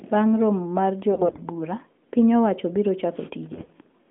Bang` romo mar jo od bura piny owacho biro chako tije